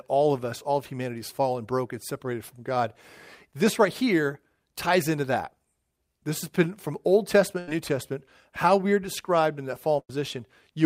All of us, all of humanity is fallen, broken, separated from God. This right here ties into that. This has been from Old Testament and New Testament, how we are described in that fallen position. You